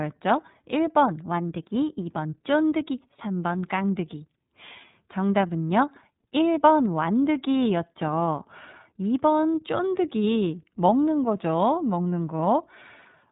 거였죠. 1번 완득이, 2번 쫀득이, 3번 깡득이. 정답은요. 1번 완득이였죠. 2번 쫀득이. 먹는 거죠. 먹는 거.